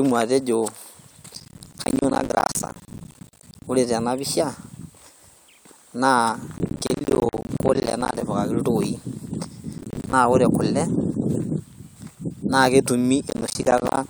atejo kanyio nagira aasa ore tena pisha naa kelio kule natipikaki iltoi naa ore kule naa ketumi enoshi kata